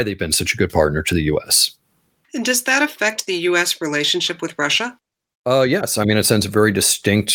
they've been such a good partner to the US. And does that affect the U.S. relationship with Russia? Uh, yes. I mean, it sends a very distinct